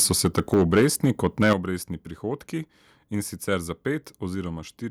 so se tako obrestni kot neobrestni prihodki, in sicer za pet oziroma štiri